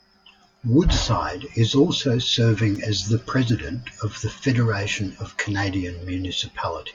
Woodside is also serving as the President of the Federation of Canadian Municipalities.